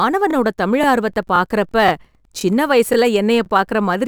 மாணவனோட தமிழ் ஆர்வத்த பாக்கறப்ப சின்ன வயசுல என்னய பாக்கிற மாதிரி